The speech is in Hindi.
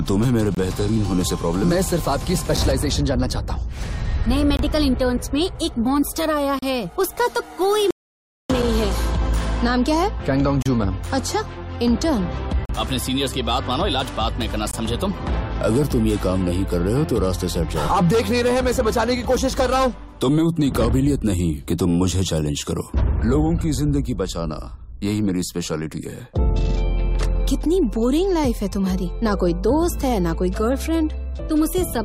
तुम्हें मेरे बेहतरीन होने से प्रॉब्लम मैं सिर्फ आपकी स्पेशलाइजेशन जानना चाहता हूँ नए मेडिकल इंटर्न्स में एक मॉन्स्टर आया है उसका तो कोई नहीं है नाम क्या है कैंगडोंग जू मैम अच्छा इंटर्न अपने सीनियर्स की बात मानो इलाज बात में करना समझे तुम अगर तुम ये काम नहीं कर रहे हो तो रास्ते से हट जाओ आप देख नहीं रहे मैं इसे बचाने की कोशिश कर रहा हूँ तुम में उतनी काबिलियत नहीं कि तुम मुझे चैलेंज करो लोगों की जिंदगी बचाना यही मेरी स्पेशलिटी है कितनी बोरिंग लाइफ है तुम्हारी ना कोई दोस्त है ना कोई गर्लफ्रेंड तुम उसे सबक